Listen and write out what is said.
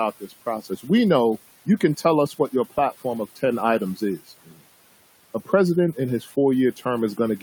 this process. We know you can tell us what your platform of 10 items is. Mm. A president in his four year term is going to